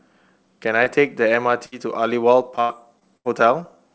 can I take the M R T to Aliwal Park Hotel